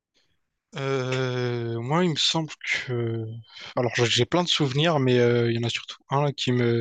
Euh, moi, il me semble que... Alors, j'ai j'ai plein de souvenirs, mais euh, il y en a surtout un là, qui me,